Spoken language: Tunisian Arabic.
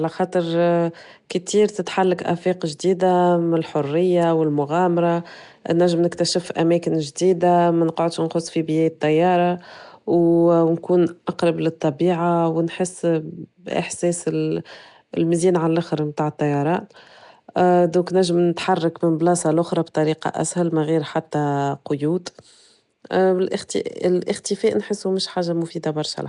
خاطر كي تطير تتحلك افاق جديدة ملحرية و المغامرة نجم نكتشف اماكن جديدة منقعدش نقص في بيي طيارة و نكون اقرب للطبيعة و نحس باحساس المزيان علخر متاع الطيارة دونك نجم نتحرك من بلاصة لخرا بطريقة اخرع من غير حتى قيود الاختفاء نحسو مش حاجة مفيدة برشا